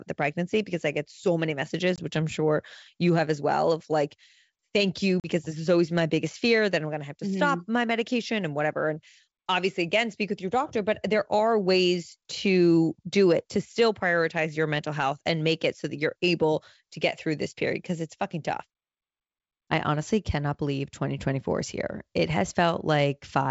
the pregnancy because I get so many messages, which I'm sure you have as well, of like, thank you because this is always my biggest fear that I'm going to have to mm-hmm. stop my medication and whatever. And obviously again speak with your doctor but there are ways to do it to still prioritize your mental health and make it so that you're able to get through this period because it's fucking tough i honestly cannot believe 2024 is here it has felt like five